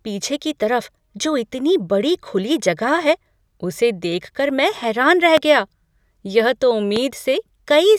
पीछे की तरफ़ जो इतनी बड़ी खुली जगह है उसे देख कर मैं हैरान रह गया, यह तो उम्मीद से कई